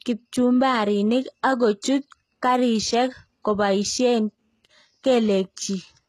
kipchumaarik ak koochuut kaarisyeek kobayisyeen kelekchik